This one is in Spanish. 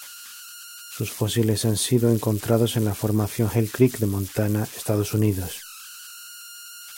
Sus fósiles han sido encontrados en la Formación Hell Creek de Montana, Estados Unidos.